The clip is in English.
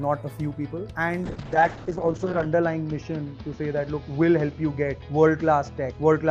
not a few people. And that is also an underlying mission to say that, look, we'll help you get world-class tech, world-class